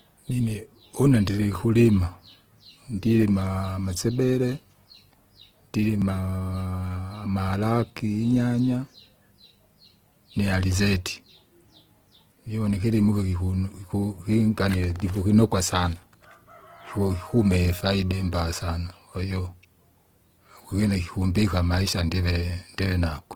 Mimwe, ndirikulima, ndilima amasebele, ndirima amalaki inyanya, niarizeti, ione ikilimo iki kikunu kinganile ndikukinukwa sana. kiku- kime ifaida imbaa sana kwahiyo, kikwina kikumbika amaisha ndive- ndivenako,